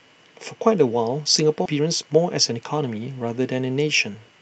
for quite A while Singapore experienced more as an economy rather than A nation